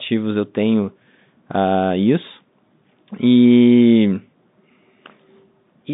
ativos eu tenho uh, isso. E e,